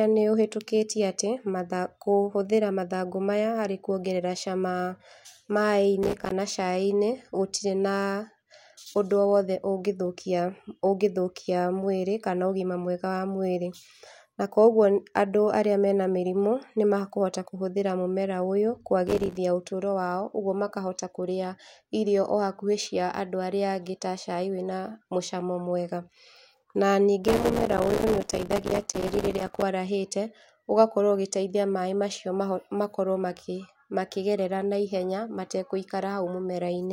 nĩũhĩtũkĩtie atĩ matha, kũhũthĩra mathangũ maya harĩ kuongerera cama maaĩ-inĩ kana cai-inĩ gũtirĩ na ũndũ o wothe ũngĩthũkia, ũngĩthũkia mwĩrĩ kana ũgima mwega wa mwĩrĩ. Na koguo andũ arĩa mena mĩrimũ nĩmakũhota kũhũthĩra mũmera ũyũ kwagĩrithia ũtũũro wao, ũguo makahota kũrĩa irio o hakuhĩ cia andũ arĩa angĩ ta cai wĩna mũcamo mwega. Na ningĩ mũmera ũyũ nĩ ũteithagia tĩĩri rĩrĩa kwarahĩte, ũgakaorwo ũgĩteithia maaĩ macio maho, makorwo makĩ, makĩgerera naihenya matekũikara hau mũmera-inĩ.